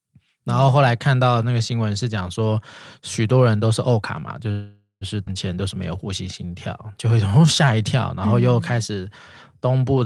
然后后来看到那个新闻是讲说，许多人都是奥卡嘛，就是前都是没有呼吸心跳，就会吓一跳，然后又开始东部